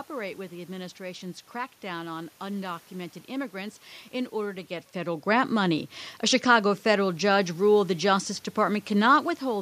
cooperate with the administration's crackdown on undocumented immigrants in order to get federal grant money. A Chicago federal judge ruled the Justice Department cannot withhold